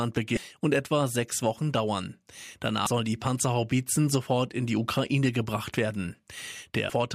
beginnen und etwa sechs Wochen dauern. Danach sollen die Panzerhaubitzen sofort in die Ukraine gebracht werden. Der Vorteil